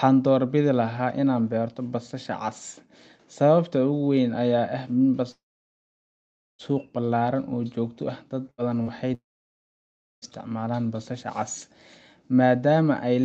waxaan doorbidi lahaa in aan beerto basasha cas. Sababta ugu weyn ayaa ah in basasha suuq ballaaran oo joogto ah. Dad badan waxay isticmaalaan basasha cas maadaama ay